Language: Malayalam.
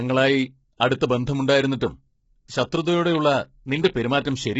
കാലങ്ങളായി അടുത്ത ബന്ധം ഉണ്ടായിരുന്നിട്ടും ശത്രുതയോടെയുള്ള നിന്റെ പെരുമാറ്റം